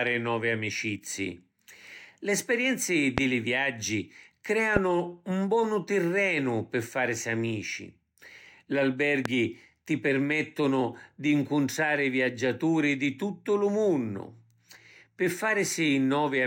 novi amicizii. L’esperienzi di li viaggi creanu un bonu tirrenu pi farisi amici. L’alberghi ti pirmettunu di ncuntrari viaggiaturi di tuttu lu munnu. Pi farisi novi